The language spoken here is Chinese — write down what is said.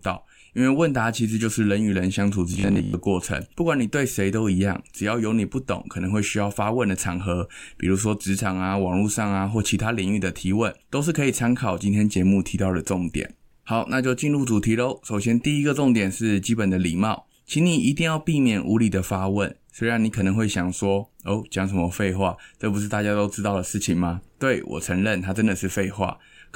到。因为问答其实就是人与人相处之间的一个过程，不管你对谁都一样，只要有你不懂，可能会需要发问的场合，比如说职场啊、网络上啊或其他领域的提问，都是可以参考今天节目提到的重点。好，那就进入主题喽。首先，第一个重点是基本的礼貌，请你一定要避免无理的发问。虽然你可能会想说：“哦，讲什么废话？这不是大家都知道的事情吗？”对我承认，它真的是废话。